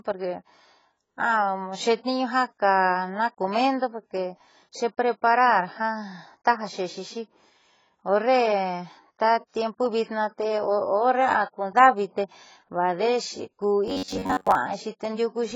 porque a xeetniiñu ja ka k endo porque xepreparar ja taja xe'exi horre ta tiempo vitnaa tee horre akun davi tee vaade'e kuuichi jiaa kua'anxi tendiukuxi